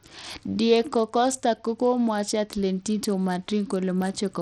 Diego Costa kogomwochi Atletico Madrid kole moche